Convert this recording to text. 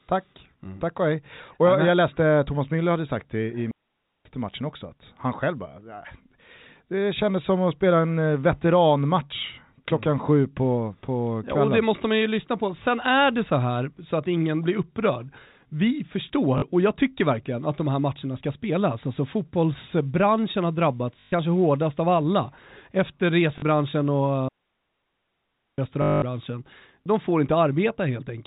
Tack. Mm. Tack och hej. Och jag, jag, läste Thomas Müller hade sagt i, i efter matchen också att han själv bara, det kändes som att spela en eh, veteranmatch klockan sju på, på kvällen. Ja, och det måste man ju lyssna på. Sen är det så här, så att ingen blir upprörd, vi förstår, och jag tycker verkligen att de här matcherna ska spelas. Alltså fotbollsbranschen har drabbats, kanske hårdast av alla, efter resebranschen och, restaurangbranschen. De får inte arbeta helt enkelt